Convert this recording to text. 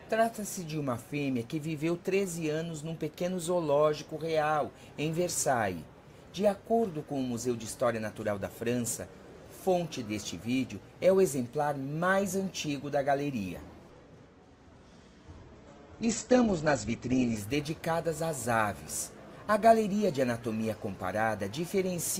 Trata-se de uma fêmea que viveu 13 anos num pequeno zoológico real, em Versailles. De acordo com o Museu de História Natural da França, fonte deste vídeo é o exemplar mais antigo da galeria. Estamos nas vitrines dedicadas às aves. A Galeria de Anatomia Comparada diferencia